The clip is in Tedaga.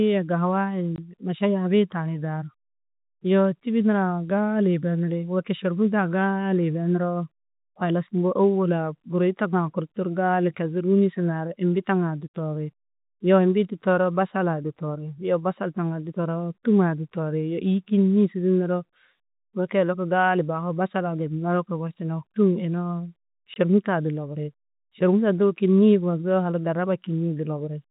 yê gahuaa-ã yê maša yabii-ĩ tani daaru. Yoo tîbi nurã gaali yibeniri weke šarmûd-ã gaali yibenuroo halas mbo ôwol-ã guriĩ taŋa kûrturu gaali kezuru wûni-ĩ su naari, imbi taŋa du toori, yoo imbi-ĩ du tooroo basala-ã du toori, yoo basal taŋa du tooroo, tûma-ã du toori yo îyi kînnii su zûnnuroo wekee lôko gaali bahoo basala-ã gunna lôko morčunoo tûm yunuũ šarmût-ã du loburi. Šermût-ã du kînnii bozoo halas darraba kînnii du loburi.